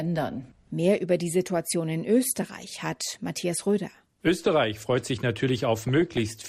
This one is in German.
ändern. Mehr über die Situation in Österreich hat Matthias Röder. Österreich freut sich natürlich auf möglichst